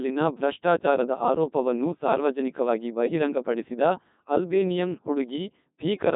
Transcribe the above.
ಭ್ರಷ್ಟಾಚಾರದ ಆರೋಪವನ್ನು ಸಾರ್ವಜನಿಕವಾಗಿ ಬಹಿರಂಗಪಡಿಸಿದ ಅಲ್ಬೇನಿಯನ್ ಹುಡುಗಿ ಭೀಕರವಾಗಿ